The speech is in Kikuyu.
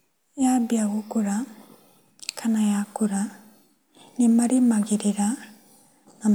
yambia gũkũra kana yakũra, nĩmarĩmagĩrĩra na